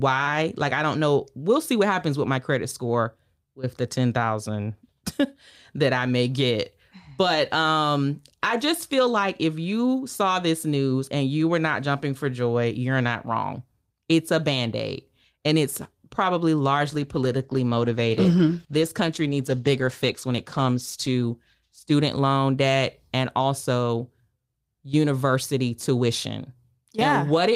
why. Like, I don't know. We'll see what happens with my credit score with the 10,000 that I may get. But um, I just feel like if you saw this news and you were not jumping for joy, you're not wrong. It's a band aid and it's probably largely politically motivated. Mm-hmm. This country needs a bigger fix when it comes to student loan debt and also university tuition. Yeah. And what